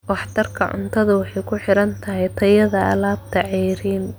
Waxtarka cuntadu waxay ku xiran tahay tayada alaabta ceeriin.